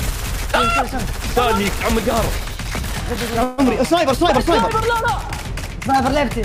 ثاني عم راح عمري سنايبر سنايبر سنايبر لا لا سنايبر لعبتي